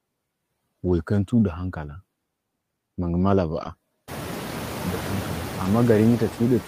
waikən tsu dɨ hankala ma malova’a dɨ hangkala amma ga nihitachi hidə